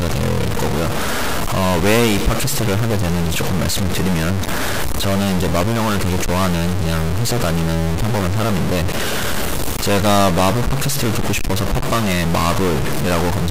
될 거고요. 어, 왜 이 팟캐스트를 하게 되는지 조금 말씀을 드리면 저는 이제 마블 영화를 되게 좋아하는 그냥 회사 다니는 평범한 사람인데 제가 마블 팟캐스트를 듣고 싶어서 팟빵에 마블이라고 검색을